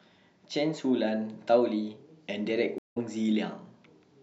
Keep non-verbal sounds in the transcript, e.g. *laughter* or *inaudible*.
*noise* Chen Su Lan Tao Li and Derek Wong Zi Liang